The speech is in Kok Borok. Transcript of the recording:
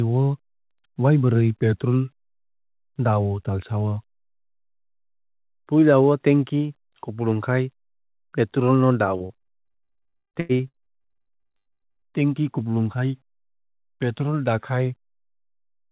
o waibrui petwol da o talsao. Puila o tanki kuplungkhai petrol no da o tei tanki kuplungkhai petrol dakhai